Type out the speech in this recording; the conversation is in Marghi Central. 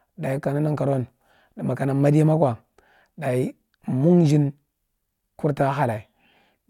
daye kanege nankaewin makanamadiya mako monzin kutahala,